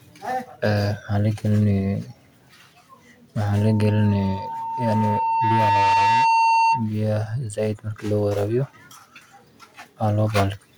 biya aya lawarabini marki lawarabiyo wuu